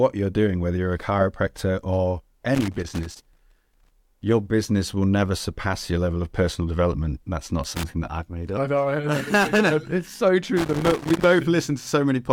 what you're doing, whether you're a chiropractor or any business, your business will never surpass your level of personal development. That's not something that I've made up. I know, I know. It's, so true. Though. But we both listen to so many